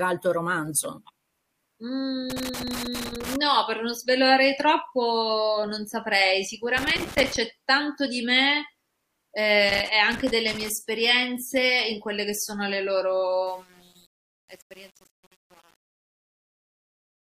il tuo romanzo? Mm, no, per non svelare troppo non saprei. Sicuramente c'è tanto di me eh, e anche delle mie esperienze in quelle che sono le loro mh, mm, esperienze spirituali.